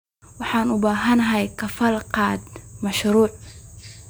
Waxaan u baahanahay kafaala-qaade mashruuc.